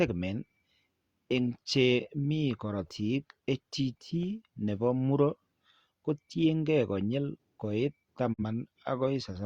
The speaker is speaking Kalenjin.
segment eng' che mi korotiik HTT ne po muro ko ketyin konyil koit 10 akoi